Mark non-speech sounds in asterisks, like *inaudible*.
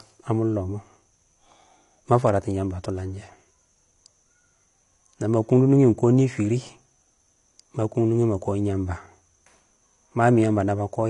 na mɪ nədɔ kəwə ə mʊr lɔmʊ, *noise* ɪng mə fwətɪn ɪng yəmbə tʊləngshɪn. ɪng nəmɪ kɔdʊ nʊngyɪn ko nɪ fɪrɪ, ma kɔm nʊngyɪ mə kɔɔm ɪng ƴəmbə, *noise* mə ɪng yəmbə bə kɔyɛ